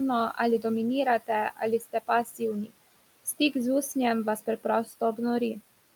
ali dominirate ali ste pasivni, stik z usnjem vas preprosto obnori ...